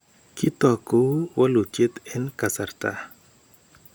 Kitook kou walutyet en kasarta